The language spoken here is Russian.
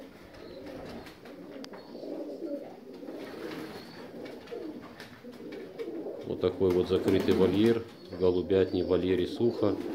Вот такой вот закрытый вольер в голубятне, вольере сухо.